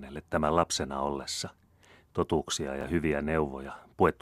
tämän lapsena ollessa, totuuksia ja hyviä neuvoja puettuina